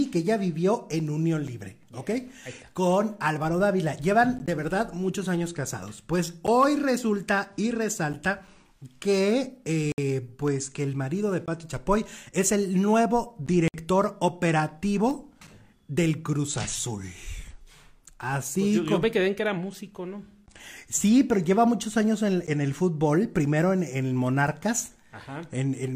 que ella vivió en unión libre, ¿ok? Con Álvaro Dávila. Llevan de verdad muchos años casados. Pues hoy resulta y resalta que eh, pues que el marido de Pati Chapoy es el nuevo director operativo del Cruz Azul. Así. Pues yo, yo que era músico, ¿no? Sí, pero lleva muchos años en, el fútbol, primero en, el Monarcas, en,